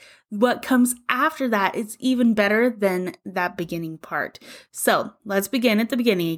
what comes after that is even better than that beginning part. So let's begin at the beginning